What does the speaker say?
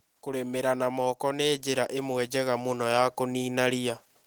Kũrĩmĩra na moko nĩ njĩra ĩmwe njega mũno ya kũniina ria.